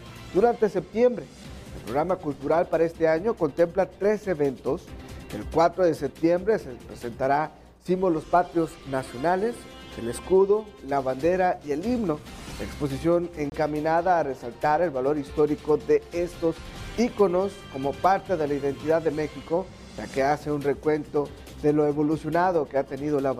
durante septiembre. El programa cultural para este año contempla tres eventos. El 4 de septiembre se presentará símbolos patrios nacionales, el escudo, la bandera y el himno exposición encaminada a resaltar el valor histórico de estos íconos como parte de la identidad de México, ya que hace un recuento de lo evolucionado que ha tenido la